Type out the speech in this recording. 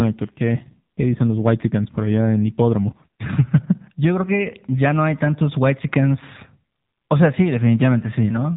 Héctor, ¿qué, qué dicen los White por allá en Hipódromo? Yo creo que ya no hay tantos White Chickens. O sea, sí, definitivamente sí, ¿no?